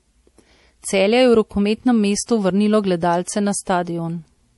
Celje je v rokometnem mestu vrnilo gledalce na stadion.